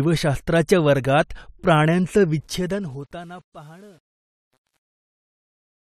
जीवशास्त्राच्या वर्गात प्राण्यांचं विच्छेदन होताना पाहणं मला सहन होत नाही.